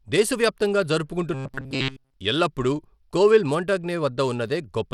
దేశవ్యాప్తంగా జరుపుకుంటున్నప్పటికీ, ఎల్లప్పుడూ కోవిల్ మోంటగ్నే వద్ద ఉన్నదే గొప్పది.